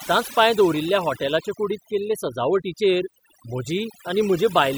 आतांच पांय दवरील्ल्या होटॅलाचे कुडींत केल्ले सजावटीचेर म्हजी आनी म्हजे बायलेची